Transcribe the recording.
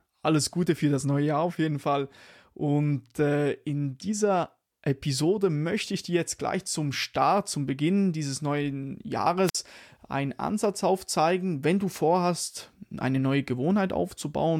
alles Gute für das neue Jahr auf jeden Fall. Und äh, in dieser Episode möchte ich dir jetzt gleich zum Start, zum Beginn dieses neuen Jahres einen Ansatz aufzeigen. Wenn du vorhast, eine neue Gewohnheit aufzubauen,